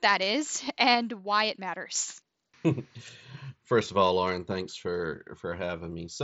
that is and why it matters. First of all, Lauren, thanks for for having me.